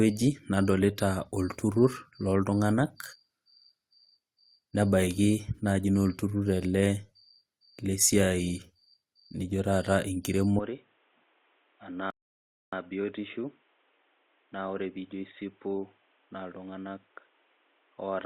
tenewueji, nadolita olturur loltung'ana nebaiki naaji naa olturur ele lesiai laijo taata olenkiremore, anaa biotisho naa ijo ore isipu naa iltung'anak laata